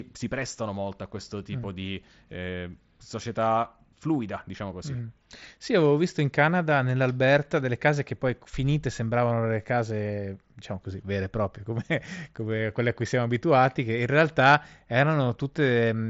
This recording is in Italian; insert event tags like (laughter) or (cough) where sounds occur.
si prestano molto a questo tipo mm. di eh, società fluida, diciamo così. Mm. Sì, avevo visto in Canada, nell'Alberta, delle case che poi finite sembravano le case, diciamo così, vere e proprie, come, (laughs) come quelle a cui siamo abituati, che in realtà erano tutte mh, mm,